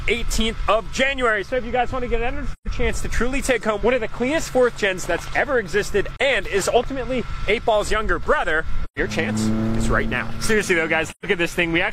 18th of January. So if you guys want to get entered for a chance to truly take home one of the cleanest fourth gens that's ever existed and is ultimately 8 Ball's younger brother, your chance is right now. Seriously though, guys, at this thing. We